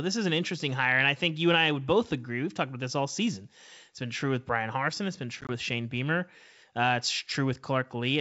this is an interesting hire, and I think you and I would both agree. We've talked about this all season. It's been true with Bryan Harsin. It's been true with Shane Beamer. Uh, it's true with Clark Lea